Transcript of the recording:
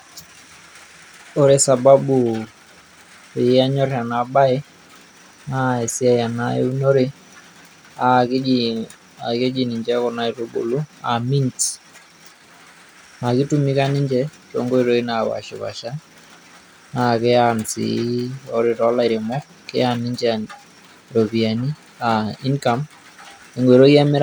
Ore sababu peyie anyor enabae, naa esiai ena eunore, ah keji ninche kuna aitubulu ah mins akitumika ninche, tonkoitoii napashipasha. Na ki earn si ore tolairemok, na ki earn iropiyiani enaa income, tenkoitoi